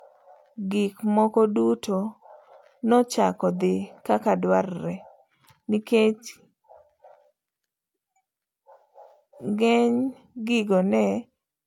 gik moko duto nochako dhi kaka dwarre nikech ng'eng' gigo ne